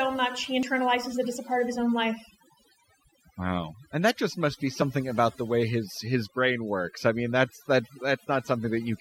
much, he internalizes it as a part of his own life. Wow. And that just must be something about the way his his brain works. I mean, that's that's that's not something that you